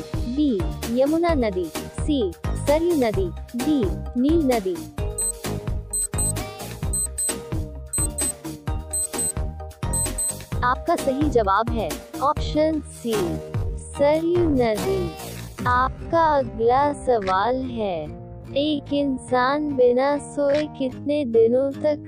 B Yamuna नदी सी सरयू नदी D नील नदी आपका सही जवाब है ऑप्शन सी सरयू नदी आपका अगला सवाल है एक इंसान बिना सोए कितने दिनों तक